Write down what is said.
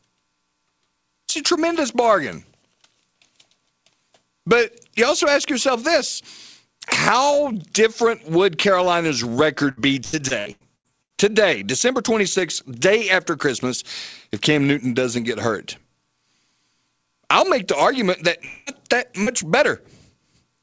It's a tremendous bargain. But you also ask yourself this how different would Carolina's record be today? Today, December 26th, day after Christmas, if Cam Newton doesn't get hurt. I'll make the argument that that much better.